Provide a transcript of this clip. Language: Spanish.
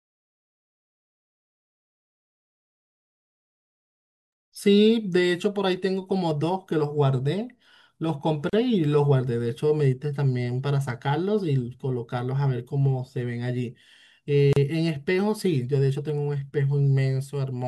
Sí, de hecho por ahí tengo como dos que los guardé, los compré y los guardé. De hecho me diste también para sacarlos y colocarlos a ver cómo se ven allí. Eh, en espejo, sí, yo de hecho tengo un espejo inmenso,